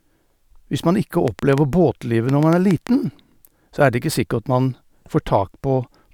hvis man ikke opplever båtlivet når man er liten, så er det ikke sikkert man får tak på